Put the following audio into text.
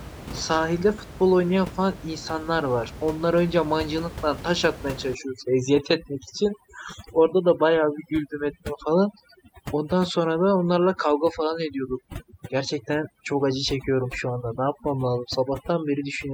sahilde futbol oynayan falan insanlar var. Onlar önce mancınıkla taş atmaya çalışıyoruz. Eziyet etmek için. Orada da bayağı bir güldüm ettim falan. Ondan sonra da onlarla kavga falan ediyorduk. Gerçekten çok acı çekiyorum şu anda. Ne yapmam lazım? Sabahtan beri düşünüyorum.